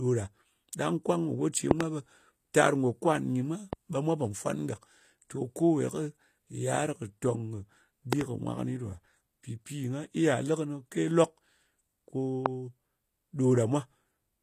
ɗoɗa. Dan kwan ce mwa ɓa tar go kwan gyi mwa ɓa mwa ɗin fwan gak kowe kɨ ye'ar kɨ ton bi kɨ man mwa kɨni ɗoɗa pi gha iya likɗni kɨ ke lok ko ɗoɗa mwa